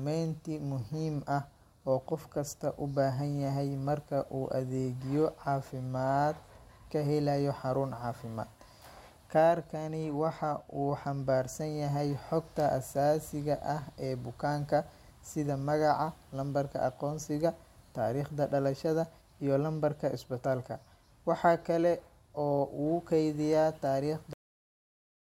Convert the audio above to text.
dukumeenti muhiim ah oo qof kasta u baahan yahay marka uu adeegyo caafimaad ka helayo xarun caafimaad. Kaarkani waxa uu xambaarsan yahay xogta aasaasiga ah ee bukaanka sida magaca, lambarka aqoonsiga, taariikhda dhalashada, iyo lambarka isbitaalka. Waxa kale oo uu kaydiyaa taariikhda